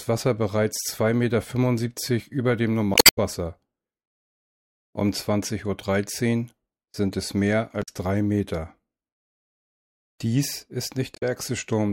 Wasser bereits 2,75 Meter über dem normalen Hochwasser. Um 20.13 Uhr sind es mehr als drei Meter. Dies ist nicht stärkste Sturm